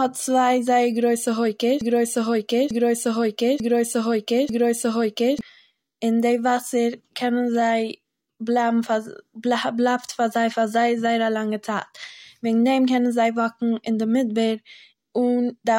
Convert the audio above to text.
האט צוויי זייער גרויסע הויקעס און דעי וואסער קענען זיי בלייבן פאר.... בל בליייבט פאר פאר זייער זייער א לאנגע צייט, וועגן דעם קענען זיי וואקן אין דעם מדבר אן